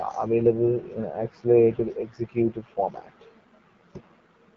are available in an accelerated Executive format.